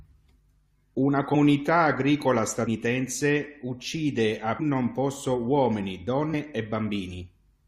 Una comunità agricola statunitense, uccide a non posso uomini, donne e bambini.